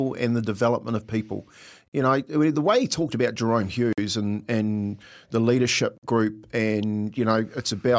and the development of people. You know, the way he talked about Jahrome Hughes and and the leadership group, and you know, it's about